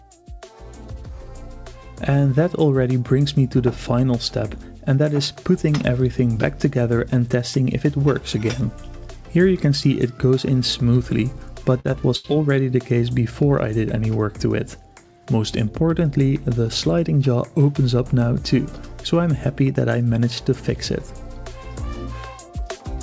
And that already brings me to the final step, and that is putting everything back together and testing if it works again. Here you can see it goes in smoothly, but that was already the case before I did any work to it. Most importantly, the sliding jaw opens up now too, so I'm happy that I managed to fix it.